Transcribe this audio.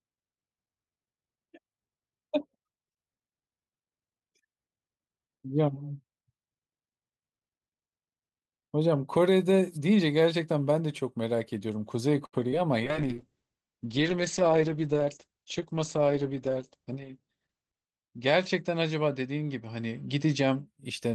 Hocam, hocam Kore'de deyince gerçekten ben de çok merak ediyorum Kuzey Kore'yi ama yani girmesi ayrı bir dert, çıkması ayrı bir dert. Hani gerçekten acaba dediğin gibi hani gideceğim işte